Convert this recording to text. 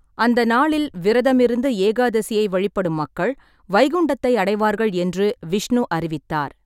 அந்த நாளில் விரதமிருந்து ஏகாதசியை வழிபடும் மக்கள் வைகுண்டத்தை அடைவார்கள் என்று விஷ்ணு அறிவித்தார்.